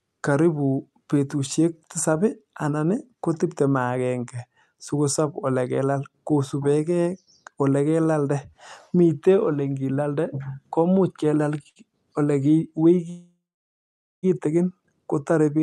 kobetushek tisab ii anan ii ko betushek taman ak kengee kosubkei ako olekelalde